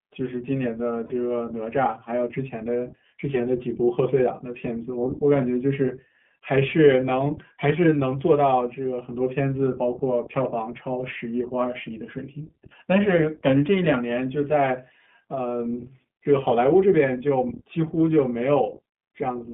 就是今年的这个哪吒，还有之前的之前的几部贺岁档的片子，我我感觉就是还是能还是能做到这个很多片子，包括票房超十亿或二十亿的水平。但是感觉这一两年就在，嗯、这个好莱坞这边就几乎就没有这样子